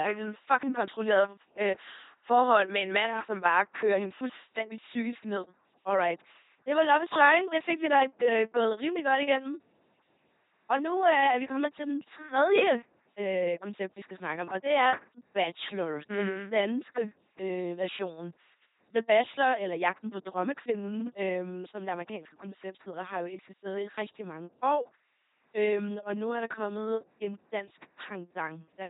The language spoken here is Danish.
i sådan fucking kontrolleret ja. øh, forhold med en mand, ja. som bare kører hende fuldstændig psykisk ned. Alright. Det var Love is Blind. Oh. Det fik vi da øh, gået rimelig godt igennem. Og nu øh, er vi kommet til den tredje øh, koncept, vi skal snakke om, og det er Bachelor, mm. den mhm. danske øh, version. The Bachelor, eller Jagten på drømmekvinden, øhm, som det amerikanske koncept hedder, har jo eksisteret i rigtig mange år. Øhm, og nu er der kommet en dansk pangdang,